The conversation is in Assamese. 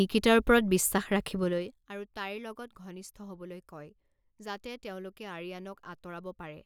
নিকিতাৰ ওপৰত বিশ্বাস ৰাখিবলৈ আৰু তাইৰ লগত ঘনিষ্ঠ হ'বলৈ কয় যাতে তেওঁলোকে আৰিয়ানক আঁতৰাব পাৰে।